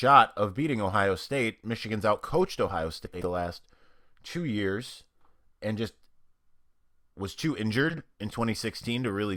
shot of beating Ohio State. Michigan's outcoached Ohio State the last 2 years and just was too injured in 2016 to really